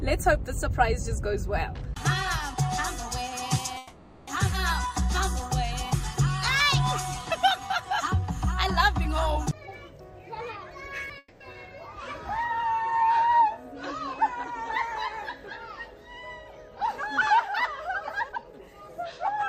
Let's hope the surprise just goes well. Hi.